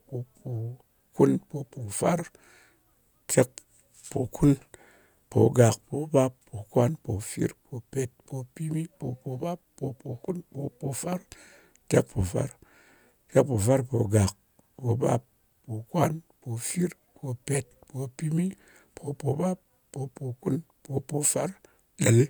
popòkun, popòfar, tekpòkun. Pogàk, pobap, pokwan, pofir, popèt, popimi, pobòbap, popòkun, popòfar, tekpòfar. Pogàk, pobap, pokwan, pofir, popèt, popimi, pobòbap, popòkun, popòfar, ɗali.